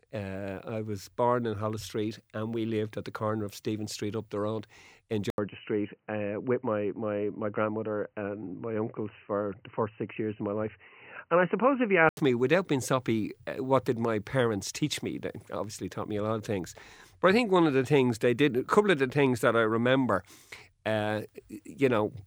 uh, I was born in Holles Street, and we lived at the corner of Stephen Street up the road in Georgia Street uh, with my, my, my grandmother and my uncles for the first six years of my life. And I suppose if you ask me, without being soppy, uh, what did my parents teach me? They obviously taught me a lot of things. But I think one of the things they did, a couple of the things that I remember, uh, you know,